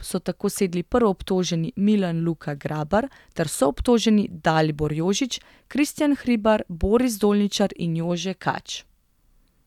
so tako sedli prvoobtoženi Milan Luka Grabar ter soobtoženi Dalibor Jožić, Kristjan Hribar, Boris Dolničar in Jože Kač.